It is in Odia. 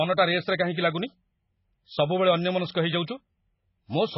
ମନଟା ରେସ୍‌ରେ କାହିଁକି ଲାଗୁନି? ସବୁବେଳେ ଅନ୍ୟମନସ୍କ ହେଇଯାଉଚୁ । ମୋ'